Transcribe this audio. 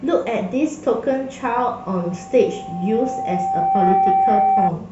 look at this token child on stage used as a political pawn